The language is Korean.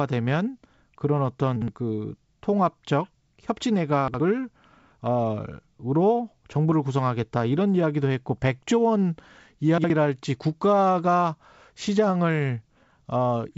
되면 그런 어떤 그 통합적 협치 내각을 어로 으 정부를 구성하겠다 이런 이야기도 했고 백조 원 이야기랄지 국가가 시장을 어